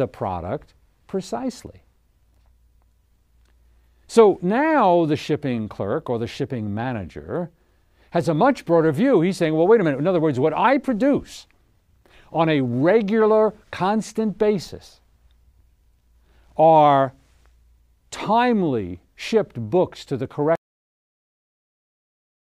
the product Precisely. So now the shipping clerk or the shipping manager has a much broader view. He's saying, well, wait a minute. In other words, what I produce on a regular, constant basis are timely shipped books to the correct